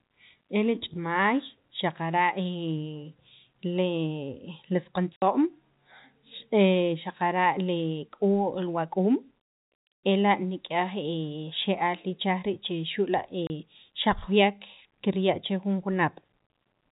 e li ch'amaay xaqara' le le isq'antz'o'm xaqara' li k'uu li wa k'uum ela' nik'yaj xe'aal ichaj che xu' la' xaq juyak kikya' che jun junaab'.